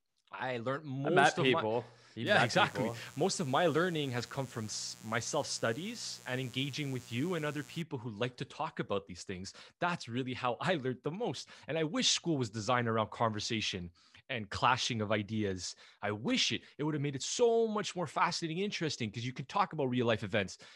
I learned most I of people. My, yeah, exactly. People. Most of my learning has come from my self studies and engaging with you and other people who like to talk about these things. That's really how I learned the most. And I wish school was designed around conversation and clashing of ideas. I wish it. It would have made it so much more fascinating and interesting because you could talk about real life events